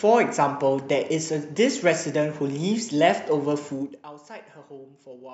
for example there is this resident who leaves leftover food outside her home for